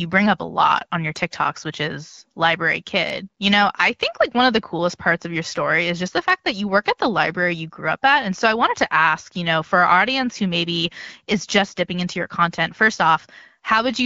bring up a lot on your TikToks, which is library kid. You know, I think like one of the coolest parts of your story is just the fact that you work at the library you grew up at. And so I wanted to ask, you know, for our audience who maybe is just dipping into your content, first off, how would you